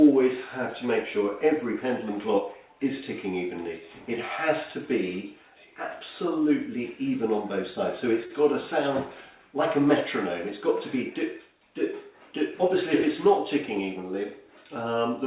always have to make sure every pendulum clock is ticking evenly. It has to be absolutely even on both sides so it's got to sound like a metronome. It's got to be dip, dip, dip. obviously if it's not ticking evenly um,